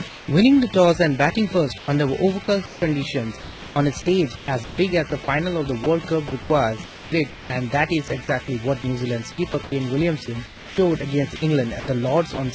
winning the toss and batting first under overcast conditions on a stage as big as the final of the World Cup requires grit and that is exactly what New Zealand's keeper Kane Williamson showed against England at the Lords on